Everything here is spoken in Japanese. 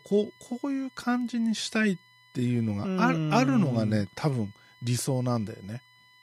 こうこういう感じにしたいっていうのがあ,、あるのがね多分理想なんだよね。